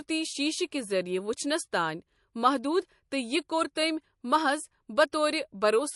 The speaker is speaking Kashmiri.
شیٖشہٕ کہِ ذٔریعہٕ وٕچھنس تانۍ محدوٗد تہٕ یہِ كوٚر تمہِِ محظ بطور بَروسٕچ